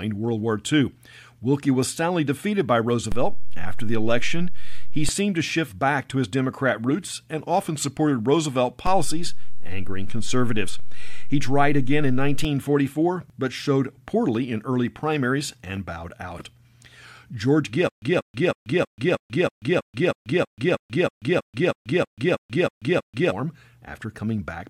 World War II. Willkie was soundly defeated by Roosevelt after the election. He seemed to shift back to his Democrat roots and often supported Roosevelt policies, angering conservatives. He tried again in 1944, but showed poorly in early primaries and bowed out. George Gipp dorm after coming back